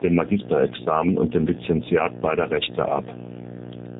dem Magisterexamen und dem Lizentiat beider Rechte ab.